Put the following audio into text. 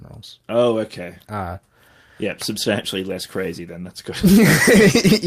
numerals. Oh, okay. Uh, yeah, substantially less crazy. Then that's good.